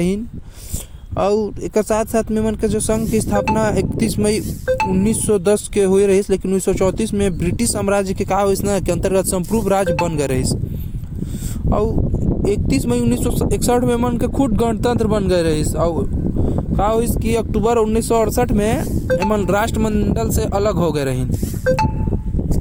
रहिस।